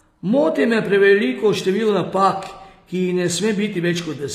Moti me preveliko število napak, ki jih ne sme biti več kot